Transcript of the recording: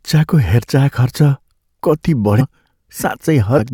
बच्चाको हेरचाह खर्च कति बढेको साँच्चै हरेसलाग्दो